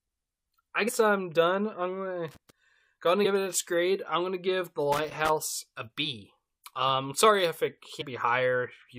I guess I'm done. I'm gonna gonna give it its grade. I'm gonna give the Lighthouse a B. Um, sorry if it can't be higher. If you